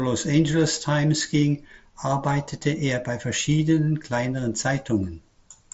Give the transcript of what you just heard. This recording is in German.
Los Angeles Times ging, arbeitete er bei verschiedenen kleineren Zeitungen.